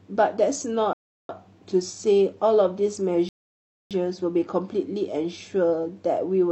but that's not to say all of these measures will be completely ensure that we will